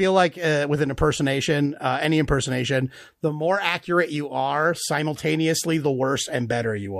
feel like uh, with an impersonation, uh, any impersonation, the more accurate you are, simultaneously, the worse and better you